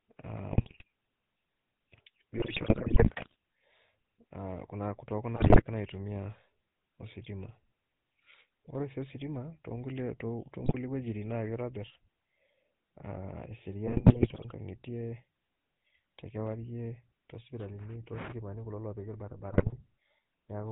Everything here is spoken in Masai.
biotisho onkariak tokuna ariak naitumia ositima ore si ositima na kitobir eseriani to kangitie tositimani kulo opiki irbaribarani neaku